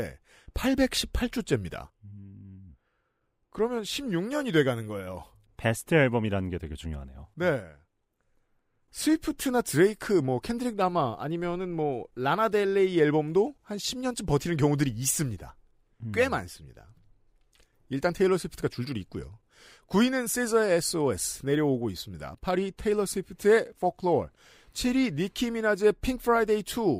818주째입니다. 음... 그러면 16년이 돼가는 거예요. 베스트 앨범이라는 게 되게 중요하네요. 네. 스위프트나 드레이크, 뭐 캔드릭 라마 아니면은 뭐 라나 델레이 앨범도 한 10년쯤 버티는 경우들이 있습니다. 음. 꽤 음. 많습니다. 일단 테일러 스위프트가 줄줄이 있고요. 9위는 시저의 SOS 내려오고 있습니다. 8위 테일러 스위프트의 Folklore, 7위 니키 미나즈의 Pink Friday 2.